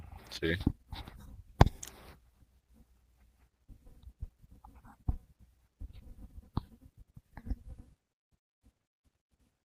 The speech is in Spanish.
Sí.